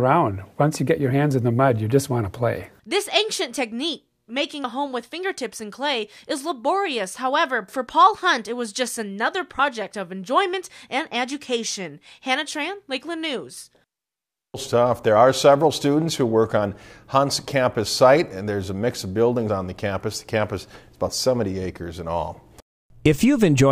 around. Once you get your hands in the mud, you just want to play. This ancient technique making a home with fingertips and clay is laborious. However, for Paul Hunt, it was just another project of enjoyment and education. Hannah Tran, Lakeland News. Stuff. There are several students who work on Hunt's campus site, and there's a mix of buildings on the campus. The campus is about 70 acres in all. If you've enjoyed